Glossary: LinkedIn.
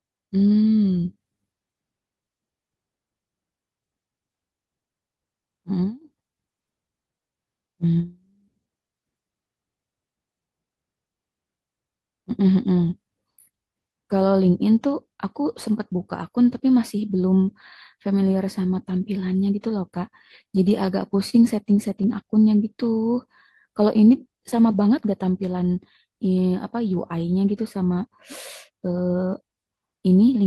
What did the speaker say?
Hmm. Hmm. Hmm. Mm-mm. Kalau LinkedIn tuh aku sempat buka akun tapi masih belum familiar sama tampilannya gitu loh Kak. Jadi agak pusing setting-setting akunnya gitu. Kalau ini sama banget gak tampilan eh, apa UI-nya gitu sama eh, ini